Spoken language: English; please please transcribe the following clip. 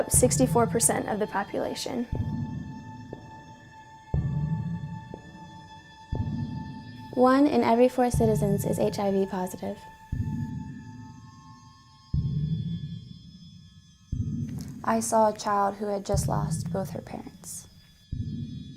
64% of the population. One in every four citizens is HIV positive. I saw a child who had just lost both her parents.